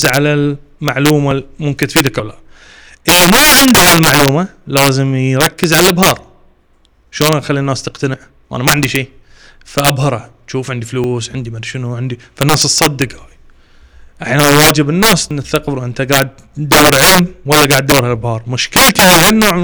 على المعلومه ممكن تفيدك او لا اللي ما عنده هالمعلومه لازم يركز على الابهار شلون اخلي الناس تقتنع وانا ما عندي شيء فابهره شوف عندي فلوس عندي ما شنو عندي فالناس تصدق الحين هاي واجب الناس ان تثق انت قاعد تدور علم ولا قاعد تدور ابهار مشكلتي ويا هالنوع من